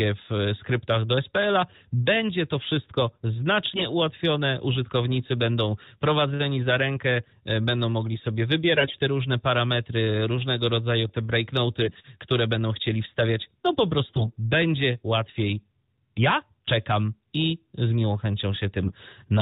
w skryptach do SPL-a, będzie to wszystko znacznie ułatwione. Użytkownicy będą prowadzeni za rękę, yy, będą mogli sobie wybierać te różne parametry, różnego rodzaju te breaknoty, które będą chcieli wstawiać rozmawiać, no po prostu będzie łatwiej. Ja czekam i z miłą chęcią się tym